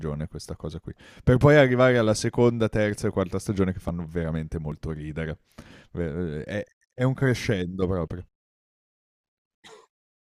stagione, questa cosa qui. Per poi arrivare alla seconda, terza e quarta stagione che fanno veramente molto ridere. Ve- eh, È, è un crescendo proprio.